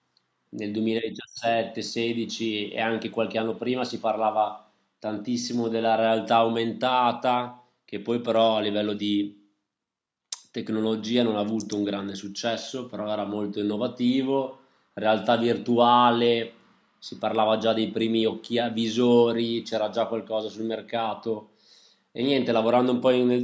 Nel 2017, 16 e anche qualche anno prima si parlava tantissimo della realtà aumentata, che poi però a livello di tecnologia non ha avuto un grande successo, però era molto innovativo realtà virtuale, si parlava già dei primi occhia- visori, c'era già qualcosa sul mercato. E niente, lavorando un po' in- nel